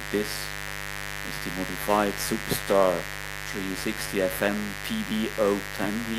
this is the modified Superstar 360 FM PBO 10